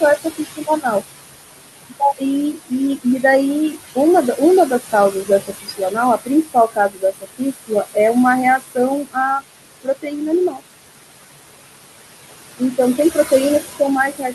só essa fístula anal. E, e, e daí, uma, da- uma das causas dessa fístula anal, a principal causa dessa fístula, é uma reação à proteína animal. Então, tem proteínas que são mais reativas